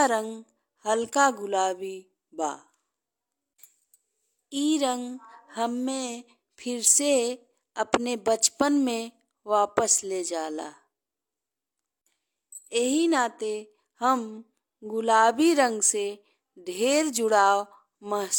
रंग हल्का गुलाबी बा। ए रंग हम्मे फिरसे अपने बचपन में वापस ले जाला। एही नाते हम गुलाबी रंग से ढेर जुड़ाव